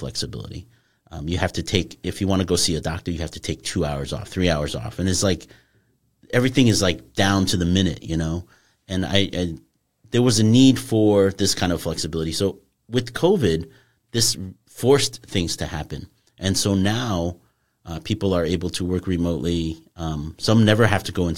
flexibility. Um, you have to take if you want to go see a doctor, you have to take two hours off, three hours off, and it's like everything is like down to the minute, you know. And I, I there was a need for this kind of flexibility. So with COVID, this forced things to happen, and so now uh, people are able to work remotely. Um, some never have to go into